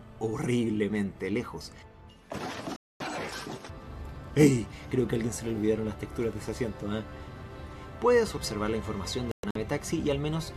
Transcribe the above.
horriblemente lejos. ¡Ey! Creo que a alguien se le olvidaron las texturas de ese asiento, ¿eh? Puedes observar la información de la nave taxi y al menos